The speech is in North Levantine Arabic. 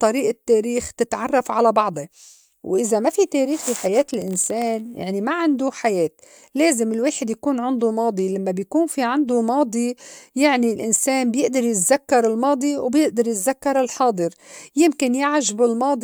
طريق التّاريخ تتعرّف على بعضا. وإذا ما في تاريخ بحياة الأنسان يعني ما عنده حياة. لازم الواحد يكون عنده ماضي لمّا بيكون في عنده ماضي يعني الإنسان يبئدر يتذكّر الماضي وبيئدر يتذكّر الحاضر. يمكن يعجبو الماضي